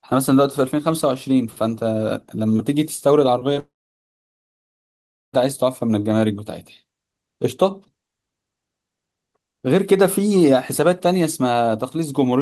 احنا مثلا دلوقتي في 2025 فأنت لما تيجي تستورد عربية عايز تعفى من الجمارك بتاعتها قشطة غير كده في حسابات تانية اسمها تخليص جمركي